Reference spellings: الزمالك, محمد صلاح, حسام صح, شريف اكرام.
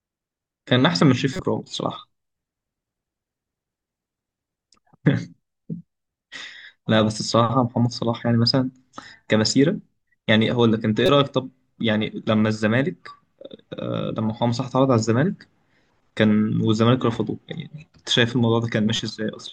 كان احسن من شريف اكرام الصراحه لا بس الصراحه محمد صلاح يعني مثلا كمسيره يعني هقول لك انت ايه رايك طب يعني لما الزمالك آه، لما حسام صح اتعرض على الزمالك كان والزمالك رفضوه يعني انت شايف الموضوع ده كان ماشي ازاي اصلا